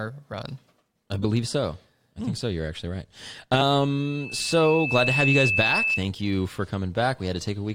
our run. I believe so. I think hmm. so. You're actually right. Um, so glad to have you guys back. Thank you for coming back. We had to take a week